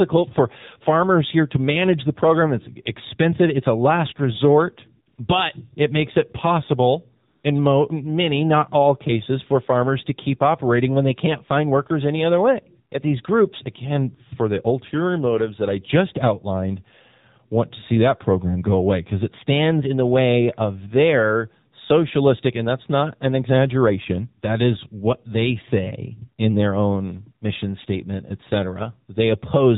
difficult for farmers here to manage the program. It's expensive, it's a last resort, but it makes it possible in mo- many, not all cases, for farmers to keep operating when they can't find workers any other way. Yet these groups, again, for the ulterior motives that I just outlined, want to see that program go away because it stands in the way of their socialistic, and that's not an exaggeration. That is what they say in their own mission statement, etc. They oppose